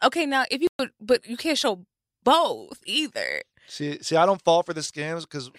Okay, now if you go, but you can't show both either. See, see, I don't fall for the scams because,